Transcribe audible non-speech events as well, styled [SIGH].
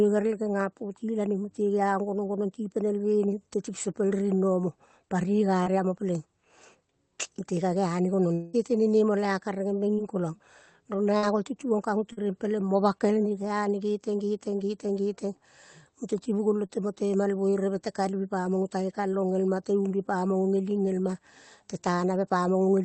gerel genga poti lane. Mute geong gonong gonong ti penelve ne. Mute ti biso pel riring nomo pari gare amo peleng [NOISE] mute ka geane gonong. Nete tene nemo le a karegembe nging kolang. Rong na agol tutuong kango tereng peleng mo bakel ne gea ne geteng, geteng, geteng, geteng mute ti bugol ote motema el ereve. Te kalivi pamang ngo tange kalong elma, te umbie pamang ngo ngeling elma, te tanave ngo pamang ngo ngeli